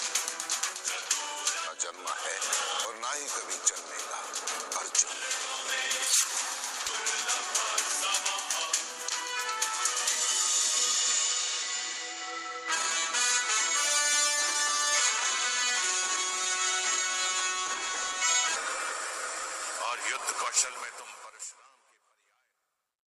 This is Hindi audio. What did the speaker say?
ना जन्मा है और ना ही कभी युद्ध कौशल में तुम परशुराम के पर्याय